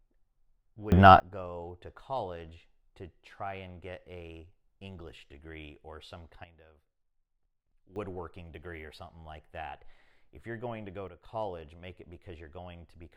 would not go to college to try and get a English degree or some kind of woodworking degree or something like that if you're going to go to college, make it because you're going to become